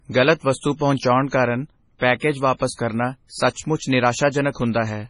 ਗ਼ਲਤ ਵਸਤੂ ਪਹੁੰਚਾਉਣ ਕਾਰਨ ਪੈਕੇਜ ਵਾਪਸ ਕਰਨਾ ਸੱਚਮੁੱਚ ਨਿਰਾਸ਼ਾਜਨਕ ਹੁੰਦਾ ਹੈ।